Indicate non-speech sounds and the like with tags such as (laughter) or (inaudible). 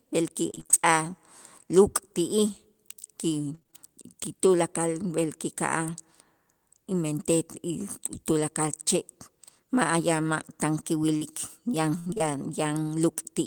b'el ki tz'aj luk' ti'ij ki tulakal b'el kika'aj inmentej (unintelligible) tulakal che' ma'an ya ma' tan kiwilik yan ya- yan luk' ti'ij.